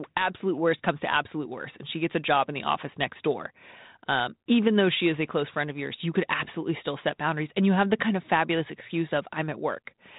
absolute worst comes to absolute worst, and she gets a job in the office next door, um, even though she is a close friend of yours, you could absolutely still set boundaries, and you have the kind of fabulous excuse of "I'm at work."